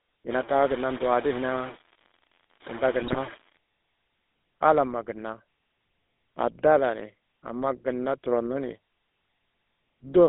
yina taa gunna nduadi hunã tunda gunna, alamma gunna adala ni amma gunna turonnu ni, du